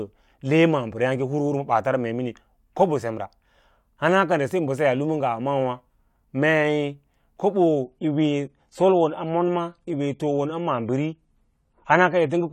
le maabiri yaãge hur hur ma ɓaata mee miniu mee kobo semra hana ka nɗə re mbəsayaa lumu ngawa maawâ mei kobo yi solo a monman yiwee toom a maabiri hana ka ete ngə